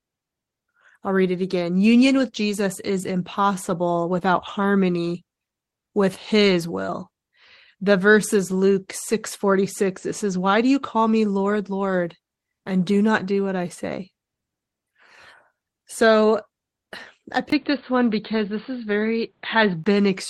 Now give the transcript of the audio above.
I'll read it again. Union with Jesus is impossible without harmony with his will. The verse is Luke 6:46. It says, "Why do you call me Lord, Lord, and do not do what I say?" So I picked this one because this is very has been